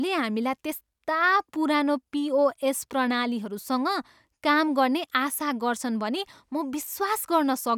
हामीलाई त्यस्ता पुरानो पिओएस प्रणालीहरूसँग काम गर्ने आशा गर्छन् भनी म विश्वास गर्न